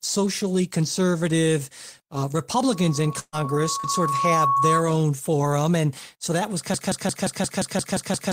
socially conservative uh, Republicans in Congress could sort of have their own forum. And so that was kind